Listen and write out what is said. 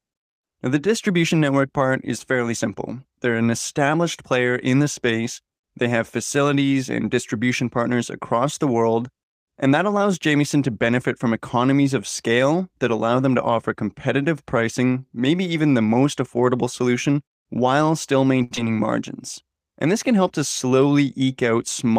Now, the distribution network part is fairly simple. They're an established player in the space, they have facilities and distribution partners across the world, and that allows Jamieson to benefit from economies of scale that allow them to offer competitive pricing, maybe even the most affordable solution, while still maintaining margins. And this can help to slowly eke out smaller